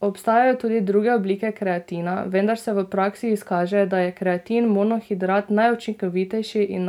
Obstajajo tudi druge oblike kreatina, vendar se v praksi izkaže, da je kreatin monohidrat najučinkovitejši in